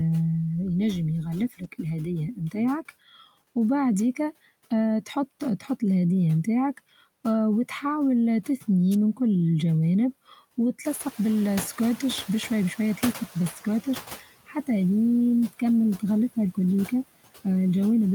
ينچم يغلفلك الهدية بتاعك، وبعديكا اه تحط-تحط الهدية بتاعك اه وتحاول تثني من كل الچوانب وتلصق بالسكوتش بشوية بشوية تلصق بالسكوتش حتى لين تكمل تغلفها الكليكا آآ الجوانب